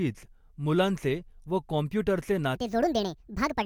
मुलांचे व कॉम्प्युटरचे नाते जोडूनदेणे भाग